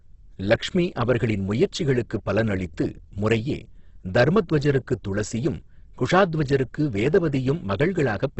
லக்ஷ்மி அவர்களின் முயற்சிகளுக்குப் பலனளித்து முறையே தர்மத்வஜருக்கு துளசியும், குஷாத்வஜருக்கு வேதவதியும் மகள்களாகப்